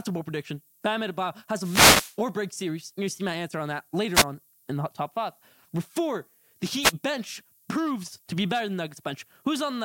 a bold prediction. Bam Adebayo has a make or break series. You're gonna see my answer on that later on in the top five. Before the Heat bench proves to be better than Nuggets bench. Who's on the